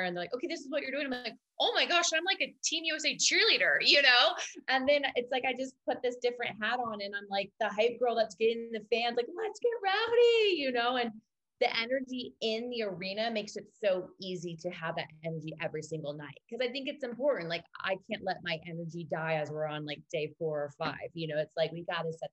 and they're like okay this is what you're doing i'm like oh my gosh i'm like a team usa cheerleader you know and then it's like i just put this different hat on and i'm like the hype girl that's getting the fans like let's get rowdy you know and the energy in the arena makes it so easy to have that energy every single night because i think it's important like i can't let my energy die as we're on like day four or five you know it's like we got to set